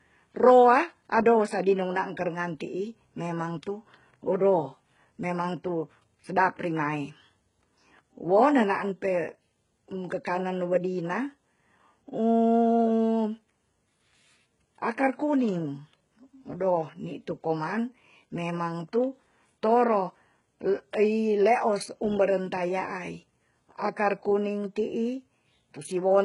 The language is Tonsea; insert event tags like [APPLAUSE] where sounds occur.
roa, ado sadino nang karengan ti'i memang tu. odo memang tu sedap rinae. wo nenaan p enkekanen wedina um akar kuning, odo nitu koman memang tu toro [HESITATION] ei leos um beren ta yaai. akar kuning ti'i. tu siwon